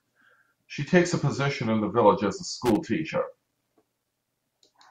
She takes a position in the village as a school teacher.